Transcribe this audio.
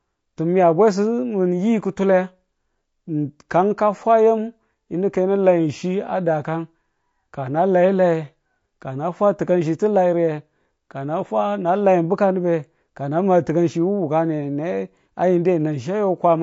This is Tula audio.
ti miya bwesimu mi̱n yi kutule ng kan ka fwadu yinu ke na lai chi a dakangu ka na laiyu laye kana fwa ti̱kan chi ti lairi ye ka na fwa na lai bi̱kam nubu ka na ma ti̱kanchi wu wukani ane yinde nan chi a yo Kwama